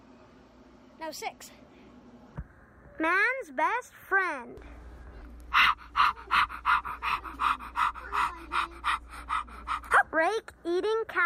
No, six. Man's best friend. Rake eating